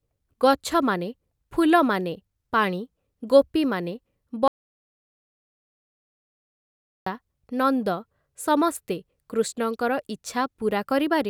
ଗଛମାନେ, ଫୁଲମାନେ, ପାଣି, ଗୋପୀମାନେ, ନନ୍ଦ, ସମସ୍ତେ କୃଷ୍ଣଙ୍କର ଇଚ୍ଛା ପୁରା କରିବାରେ